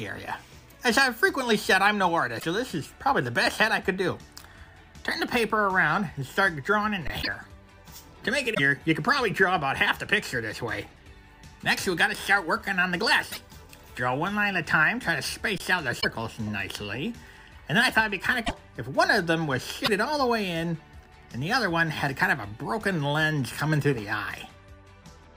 area. As I've frequently said, I'm no artist, so this is probably the best head I could do. Turn the paper around and start drawing in the hair. To make it easier, you could probably draw about half the picture this way. Next, we gotta start working on the glasses. Draw one line at a time, try to space out the circles nicely. And then I thought it'd be kinda if one of them was shaded all the way in and the other one had kind of a broken lens coming through the eye.